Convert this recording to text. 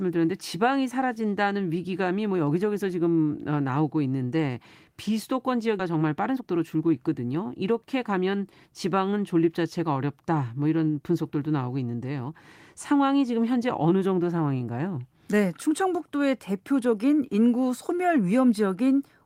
드렸는데 지방이 사라진다는 위기감이 뭐 여기저기서 지금 어, 나오고 있는데 비수도권 지역 정말 빠른 속도로 줄고 있거든요. 이렇게 가면 지방은 존립 자체가 어렵다. 뭐 이런 분석들도 나오고 있는데요. 상황이 지금 현재 어느 정도 상황인가요? 네, 충청북도의 대표적인 인구 소멸 위험 지역인